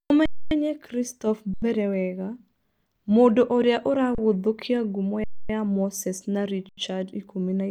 Mũmenye Kristoff Mbere wega, mũndũ ũrĩa ũragũthũkia ngumo ya Moses na Richard ikũmi na